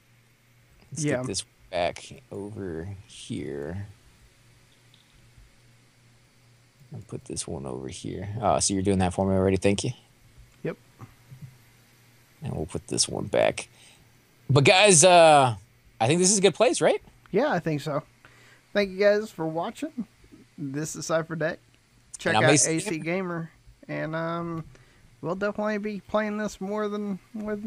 Let's yeah. get this back over here. I'll put this one over here. Oh, so you're doing that for me already. Thank you. Yep. And we'll put this one back. But guys, uh, I think this is a good place, right? Yeah, I think so. Thank you guys for watching. This is Cipher Dec. Check out AC Gamer. Gamer. And um, we'll definitely be playing this more than more